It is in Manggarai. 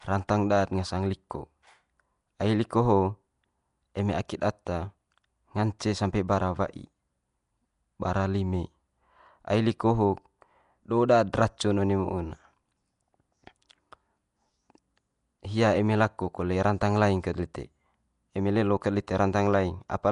rantang daat ngasang liko, ai liko eme akit ata ngance sampe bara wai bara lime. Ai liko ho do daat racun one mu'un hia eme lako kole rantang laing kat lite eme lelo kat lite rantang laing